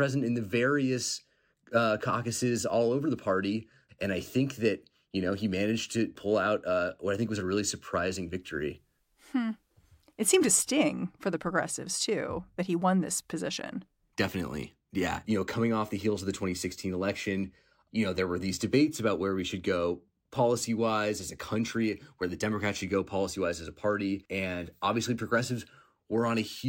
present in the various uh, caucuses all over the party. And I think that, you know, he managed to pull out uh, what I think was a really surprising victory. Hmm. It seemed to sting for the progressives, too, that he won this position. Definitely. Yeah. You know, coming off the heels of the 2016 election, you know, there were these debates about where we should go policy wise as a country, where the Democrats should go policy wise as a party. And obviously, progressives were on a huge